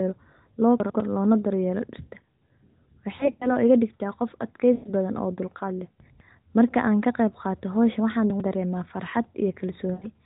beero lo kooro lona daryelo, mexee kalo iga digtaa qof adkeysi badan ona dulqaad leh, markan kaqeeb qaato howshan waxan dareemaa farxaad iyo kalsoni,